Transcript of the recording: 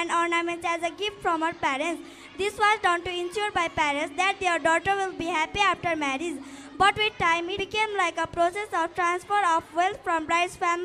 ornaments as a gift from her parents. This was done to ensure by parents that their daughter will be happy after marriage but with time it became like a process of transfer of wealth from bride's family